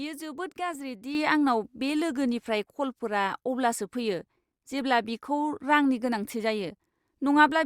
बेयो जोबोद गाज्रि दि आंनाव बे लोगोनिफ्राय कलफोरा अब्लासो फैयो, जेब्ला बिखौ रांनि गोनांथि जायो, नङाब्ला